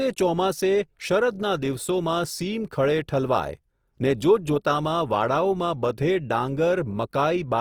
ચોમાસે, શરદના દિવસોમાં સીમ ખળે ઠલવાય, ને જોતજોતામાં વાડાઓમાં બધે ડાંગર ,મકાઈ,